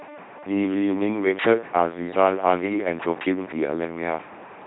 Yee Eu Ming Richard Aziza Ali and Joaquim D'Almeida